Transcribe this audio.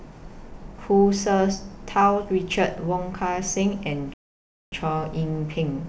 Hu Tsu Tau Richard Wong Kan Seng and Chow Yian Ping